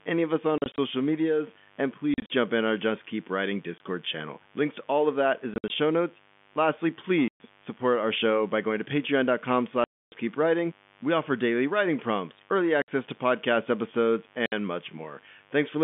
any of us on our social medias, and please jump in our Just Keep Writing Discord channel. Links to all of that is in the show notes. Lastly, please support our show by going to patreon.com slash justkeepwriting. We offer daily writing prompts, early access to podcast episodes, and much more. Thanks for